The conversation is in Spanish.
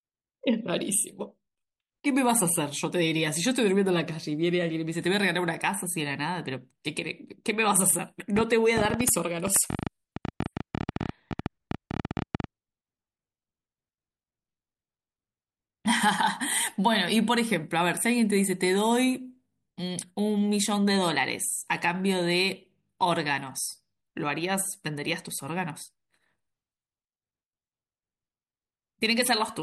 Es rarísimo. ¿Qué me vas a hacer? Yo te diría, si yo estoy durmiendo en la calle y viene alguien y me dice, te voy a regalar una casa así de la nada, pero ¿qué, querés? ¿Qué me vas a hacer? No te voy a dar mis órganos. Bueno, y por ejemplo, a ver, si alguien te dice, te doy mm, un millón de dólares a cambio de órganos, ¿lo harías? ¿Venderías tus órganos? Tienen que ser los